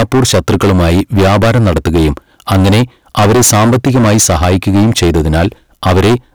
ശത്രുക്കളുമായി വ്യാപാരം നടത്തുകയും അങ്ങനെ അവരെ സാമ്പത്തികമായി സഹായിക്കുകയും ചെയ്തതിനാൽ അവരെ